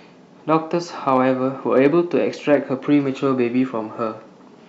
doctors however were able to extract her premature baby from her